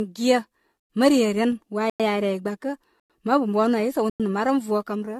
gye mə reren waa yari ai gbakə. Mabu wanu ai i səw nə' marəm vokə mrə